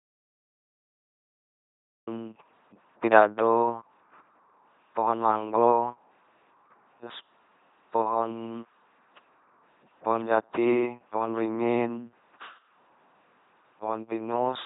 pohon pidado, pohin manggo, terus pohon pohon jati, pohon beringin, pohon pinus.